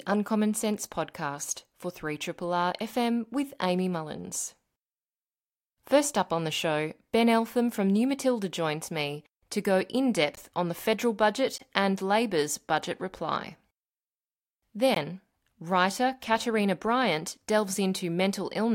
Uncommon Sense podcast for 3RRR FM with Amy Mullins. First up on the show, Ben Eltham from New Matilda joins me to go in depth on the federal budget and Labor's budget reply. Then, writer Katerina Bryant delves into mental